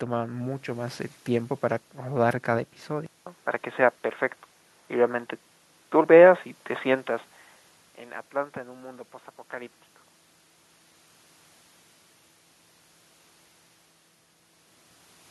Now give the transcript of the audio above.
tomaban mucho más el tiempo para rodar cada episodio, ¿no? Para que sea perfecto. Y realmente tú veas y te sientas en Atlanta en un mundo postapocalíptico.